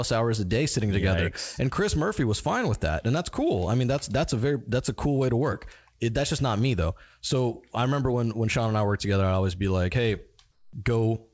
hours a day sitting together. Yikes. And Chris Murphy was fine with that, and that's cool. I mean, that's that's a very that's a cool way to work. It, that's just not me though. So I remember when when Sean and I worked together, I always be like, hey, go